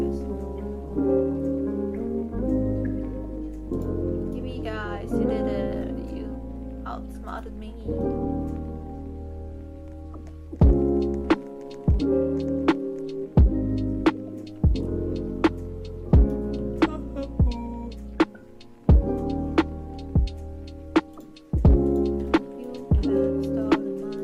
luck, guys.